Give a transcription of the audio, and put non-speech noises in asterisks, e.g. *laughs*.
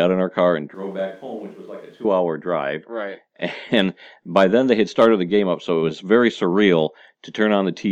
in our car and drove back home, which was like a two hour drive. Right. *laughs* And by then they had started the game up. So it was very surreal to turn on the